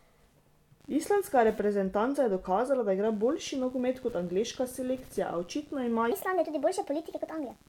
Islandska reprezentanca je dokazala, da igra boljši nogomet kot angleška selekcija, a očitno ima Islandija tudi boljše politike kot Anglija.